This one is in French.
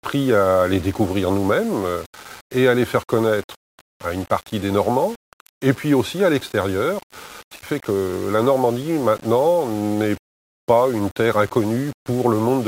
appris à les découvrir nous-mêmes euh, et à les faire connaître à une partie des Normands, et puis aussi à l'extérieur, ce qui fait que la Normandie, maintenant, n'est pas une terre inconnue pour le monde de